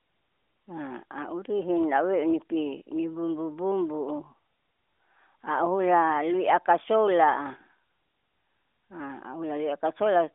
aurihin auenipi nibumbu bumbu auhula luiakasola'a ahulali akasolasi